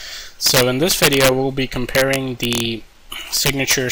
So in this video we'll be comparing the signatures